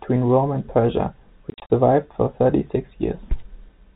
between Rome and Persia which survived for thirty-six years.